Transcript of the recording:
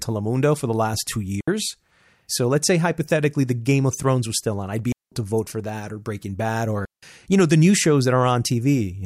Telemundo for the last two years. So let's say hypothetically the Game of Thrones was still on. I'd be to vote for that or Breaking Bad or, you know, the new shows that are on TV, you